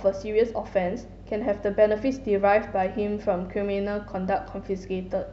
a serious offence can have the benefits derived by him from criminal conduct confiscated